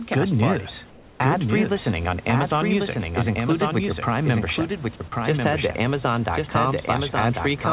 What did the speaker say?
podcast party? Good news. Ad-free listening on Amazon Music is included with your Prime membership. Just head to amazon.com slash ad-free